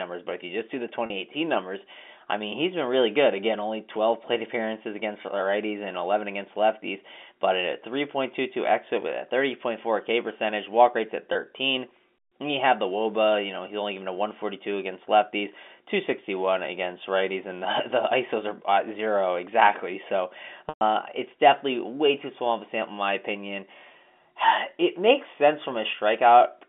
numbers. But if you just do the 2018 numbers, I mean, he's been really good. Again, only 12 plate appearances against righties and 11 against lefties. But at a 3.22 exit with a 30.4 K percentage, walk rates at 13. And you have the Woba, you know, he's only given a 142 against lefties, 261 against righties, and the, the ISOs are at zero exactly. So uh, it's definitely way too small of a sample, in my opinion. It makes sense from a strikeout